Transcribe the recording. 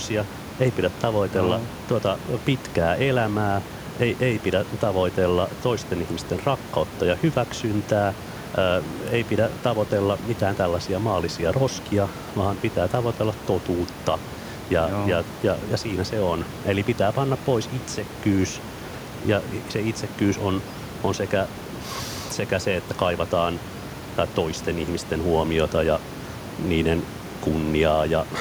ei pidä tavoitella no. tuota pitkää elämää, ei, ei pidä tavoitella toisten ihmisten rakkautta ja hyväksyntää, äh, ei pidä tavoitella mitään tällaisia maallisia roskia, vaan pitää tavoitella totuutta ja, ja, ja, ja siinä se on. Eli pitää panna pois itsekkyys ja se itsekkyys on, on sekä, sekä se, että kaivataan tai toisten ihmisten huomiota ja niiden kunniaa ja,